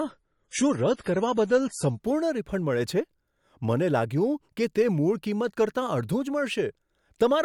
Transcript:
શું રદ કરવા બદલ સંપૂર્ણ રિફંડ મળે છે? મને લાગ્યું કે તે મૂળ કિંમત કરતાં અડધું જ મળશે. તમારો